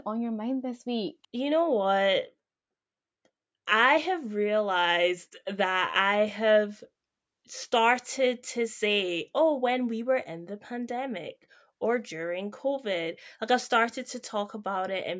on your mind this week? You know what? I have realized that I have started to say, oh, when we were in the pandemic, or during COVID. Like I've started to talk about it in